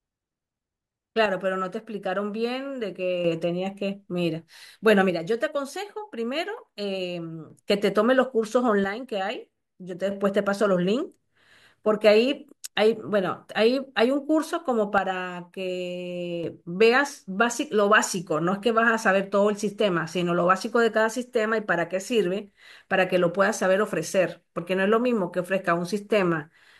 Claro, pero no te explicaron bien de que tenías que, mira. Bueno, mira, yo te aconsejo primero em, que te tomes los cursos online que hay. Yo te- después te paso los links porque ahí hay, bueno, ahí hay un curso como para que veas basi- lo básico, no es que vas a saber todo el sistema, sino lo básico de cada sistema y para qué sirve, para que lo puedas saber ofrecer, porque no es lo mismo que ofrezca un sistema